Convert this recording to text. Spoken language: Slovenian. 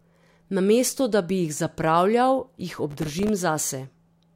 Namesto da bi jih zapravljal, jih obdržim zase.